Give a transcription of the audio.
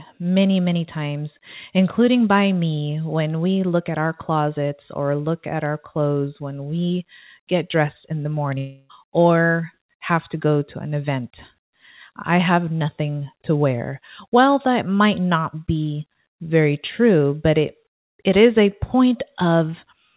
many, many times, including by me when we look at our closets or look at our clothes when we get dressed in the morning or have to go to an event. I have nothing to wear. Well, that might not be very true, but it it is a point of